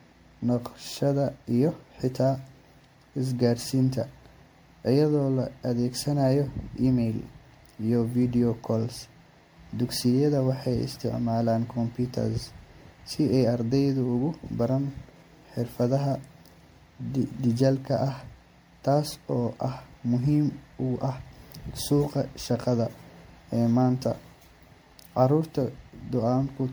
naqshadaynta, iyo xitaa isgaarsiinta iyadoo la adeegsanayo email iyo video calls. Dugsiyada waxay isticmaalaan computers si ay ardayda ugu baraan xirfadaha dijitaalka ah, taas oo muhiim u ah suuqa shaqada ee maanta. Carruurta da'doodu